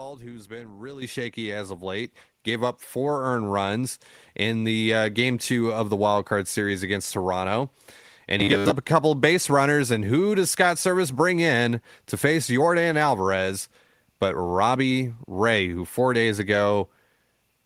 who's been really shaky as of late, gave up four earned runs in the uh, game two of the wild card series against Toronto. And he gives up a couple base runners. And who does Scott Servais bring in to face Yordan Alvarez? But Robbie Ray, who four days ago